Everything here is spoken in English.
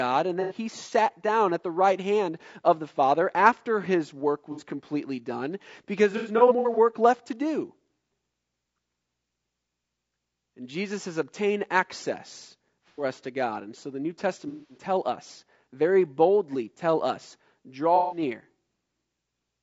God. And he sat down at the right hand of the Father after his work was completely done, because there's no more work left to do. And Jesus has obtained access for us to God. And so the New Testament tell us, very boldly tell us, draw near,